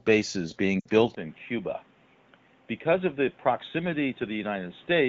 bases being built in Cuba. Because of the proximity to the United States